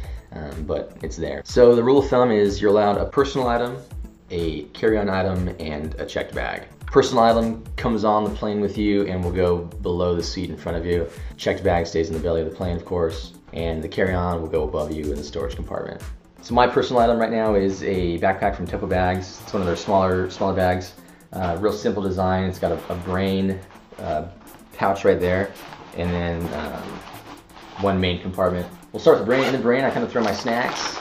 um, but it's there. So the rule of thumb is you're allowed a personal item, a carry-on item, and a checked bag. Personal item comes on the plane with you and will go below the seat in front of you. Checked bag stays in the belly of the plane, of course, and the carry-on will go above you in the storage compartment. So my personal item right now is a backpack from Topo Bags. It's one of their smaller smaller bags. Uh, real simple design. It's got a, a brain uh, pouch right there, and then um, one main compartment. We'll start with the brain. In the brain, I kind of throw my snacks.